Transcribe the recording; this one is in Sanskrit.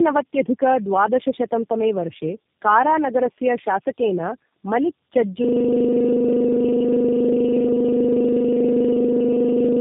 एकनवत्यधिक द्वादशशतं तमे वर्षे, कारा नगरस्य शासकेन मलिक् चज्जू